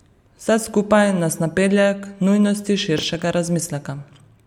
Vse skupaj nas napelje k nujnosti širšega razmisleka.